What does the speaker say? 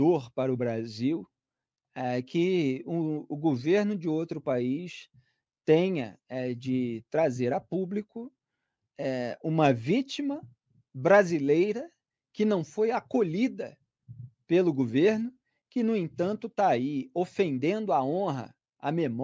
para o Brasil é, que um, o governo de outro país tenha é, de trazer a público uma vítima brasileira que não foi acolhida pelo governo que, no entanto, está aí ofendendo a honra, a